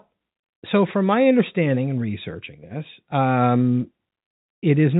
so from my understanding and researching this, um, it is